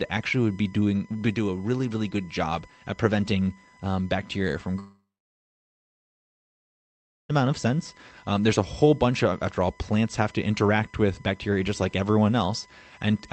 actually would be doing would do a really really good job at preventing um, bacteria from amount of sense. Um, there's a whole bunch of, after all, plants have to interact with bacteria just like everyone else. And